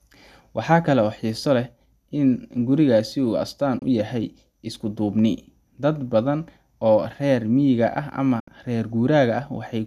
waxakale oo xisa leh in gurigaasi uu astan uyahay iskudubni, dad badan oo rer miyi ah ama rer gura ah waxay